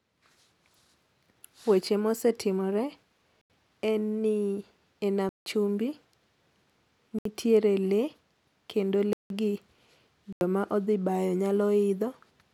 Weche mosetimore en ni e nam chumbi nitiere lee kendo gi joma odhi bayo nyalo idho